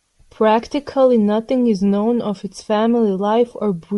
Practically nothing is known of its family life or